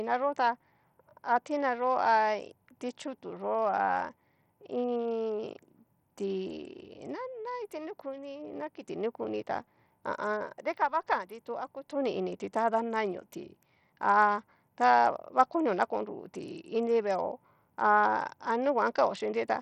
tina yo'o ta ha tina yó ha tichutu yó a iin ti na na kitinikuni, na kiti nikuni tá ha a an. dikan va kanti tu kutoni initi ta dananioti, ha ta va konio na konruti ini veo a anunguan kao chinti tá,